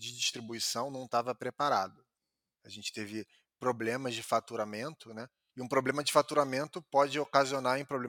de distribuição, não estava preparado. A gente teve problemas de faturamento, né? E um problema de faturamento pode ocasionar em problema